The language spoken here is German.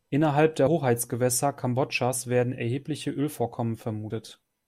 Innerhalb der Hoheitsgewässer Kambodschas werden erhebliche Ölvorkommen vermutet.